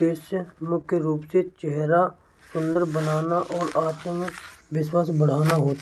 उद्देश्य मुख्य रूप से चेहरा सुंदर बनाना और आत्मिक विश्वास बढ़ाना होता